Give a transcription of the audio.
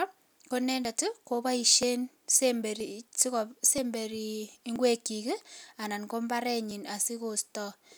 ko inendet koboishen semberi ingwekyik anan ko imbarenyin sikosto